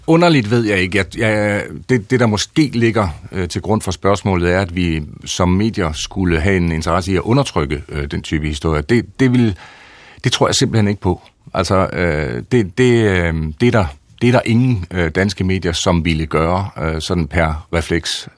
underligt, ved jeg ikke. Jeg, jeg, det, det, der måske ligger øh, til grund for spørgsmålet, er, at vi som medier skulle have en interesse i at undertrykke øh, den type historie. Det, det, vil, det tror jeg simpelthen ikke på. Altså, øh, det, det, øh, det er der det er der ingen øh, danske medier, som ville gøre øh, sådan per refleks.